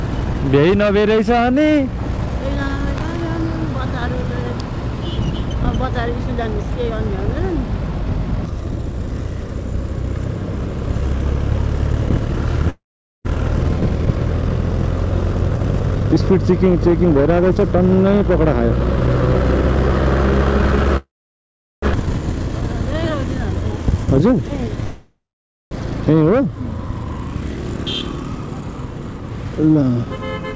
भ्याइ नभ्याइ रहेछ अनि speed checking checking भइरहेको छ टन्नै पक्रा खायो हजुर ए हो ल